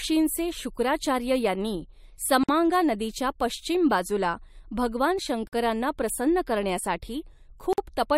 ॠषींचे शुक्राचार्य यांनी समांगा नदीच्या पश्चिम बाजूला भगवान शंकरांना प्रसन्न करण्यासाठी खूप